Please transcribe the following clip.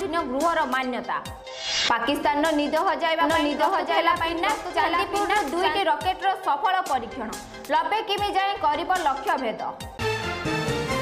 গৃহর মান্যতা পাকিস্তান নিদ হজাইবা প্রস্তুত হল পিনা চাঁদিপুর দুইটি রকেটর সফল পরীক্ষণ লবে কিমি যায় করিব লক্ষ্যভেদ